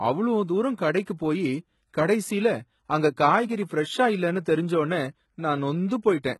அவ்ளோ தூரம் கடைக்குப் போயி கடைசியில அங்க காய்கறி ஃபிரெஷ்ஷா இல்லேன்னு தெரிஞ்சொனே நான் நொந்து போயிட்டேன்.